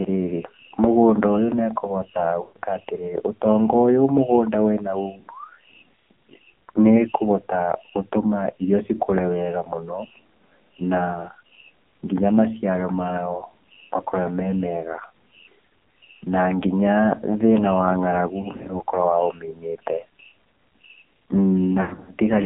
atĩrĩrĩ, mũgũnda ũyũ nĩekũhota gũĩka atĩrĩrĩ, ũtonga ũyũ wĩ mũgũnda nĩekũhota gũtũma irio cikũre wega mũno, na nginya maciaro mao makorwe me mega, na nginya thĩna wa ngaragu nĩgũkorwo amĩninĩte. Na matigario